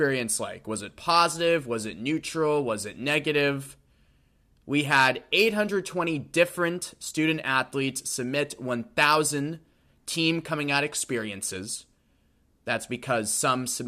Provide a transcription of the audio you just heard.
experience like? Was it positive? Was it neutral? Was it negative? We had 820 different student athletes submit 1,000 team coming out experiences. That's because some